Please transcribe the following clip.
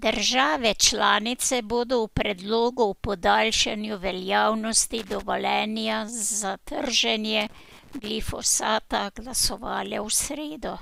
Države članice bodo o predlogu o podaljšanju veljavnosti dovoljenja za trženje glifosata glasovale v sredo.